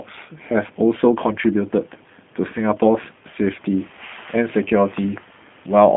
dogs have also contributed to Singapore's safety and security while